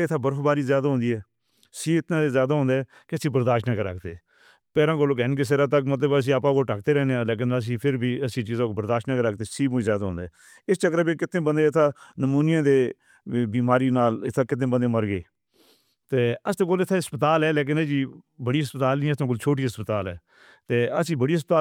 برفباری زیادہ ہوتی ہے۔ سی اِتنا زیادہ کے سی برداشت نہیں کراتے پھر بھی ایسی چیزوں کو برداشت نہیں کراتے سی اِس چکر میں کتنے؟ نمونیہ دے بیماری نال ایسا کتنے بندے مر گئے تھے ہسپتال ہے لیکن جی بڑی ہسپتال نہیں چھوٹی ہسپتال ہے۔ ایسی بڑی ہسپتال